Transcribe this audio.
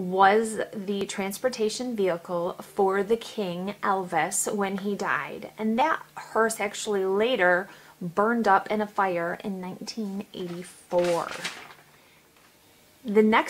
was the transportation vehicle for the king Elvis when he died. And that hearse actually later burned up in a fire in 1984. The next